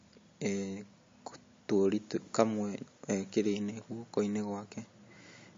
tũũri kamwe gakĩrĩ guoko-inĩ gwake